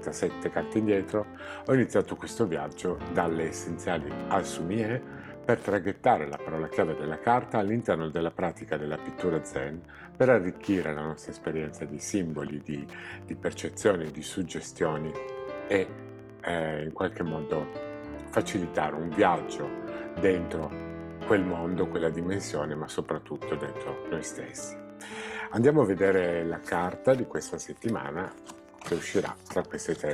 carte indietro, ho iniziato questo viaggio dalle essenziali al sommelier per traghettare la parola chiave della carta all'interno della pratica della pittura zen per arricchire la nostra esperienza di simboli, di, di percezioni, di suggestioni e eh, in qualche modo facilitare un viaggio dentro quel mondo, quella dimensione, ma soprattutto dentro noi stessi. Andiamo a vedere la carta di questa settimana che uscirà tra queste tre,